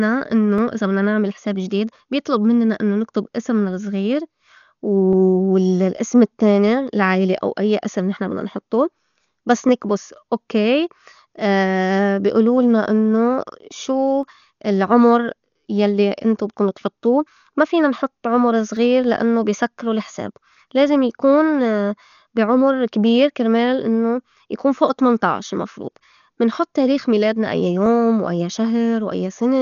إنّو إذا بدنا نعمل حساب جديد بيطلُب منّنا إنّو نكتُب اسمنا الزغير، والاسم التّاني العيلة أو أيّا اسم نحن بدنا نحطوا بس نكبُس أوكّي، بي ئولولنا إنّو شو العمُر يلّي انتُ بدكُن تحطّو؟ ما فينا نحُط عُمُر زغير لأنوا بي سكروا الحساب لازم يكون بي عمر كبير كرمال إنّو يكون فوق التمن طاعش المفروض. منحُط تاريخ ميلادنا أيّا يوم، وأيّا شهر، وأيّا سنة،